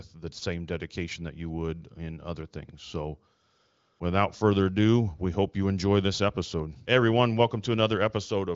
the same dedication that you would in other things. So, without further ado, we hope you enjoy this episode. Hey everyone, welcome to another episode of